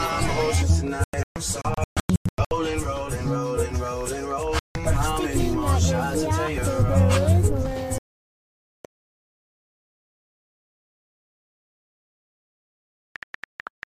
tonight, I'm sorry. Rolling, rolling, rolling, rolling, rolling. How many more shots until you're rolling?